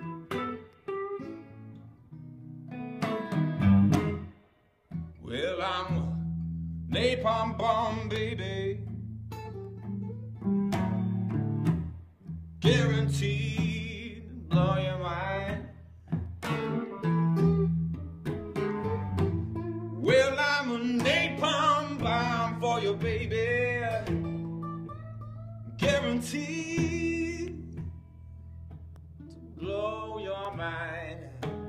Well, I'm a napalm bomb, baby. Guaranteed to blow your mind. Well, I'm a napalm bomb for you, baby. Guaranteed to blow your mind.